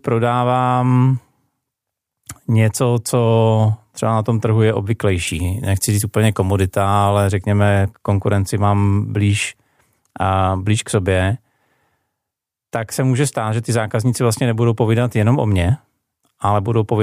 prodávám něco, co třeba na tom trhu je obvyklejší. Nechci říct úplně komodita, ale řekněme konkurenci mám blíž, a blíž k sobě, tak se může stát, že ty zákazníci vlastně nebudou povídat jenom o mně, ale budou povídat